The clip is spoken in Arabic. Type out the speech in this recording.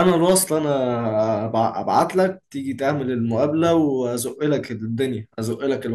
انا الوصل انا أبع- ابعت لك تيجي تعمل المقابله وازق لك الدنيا ازق لك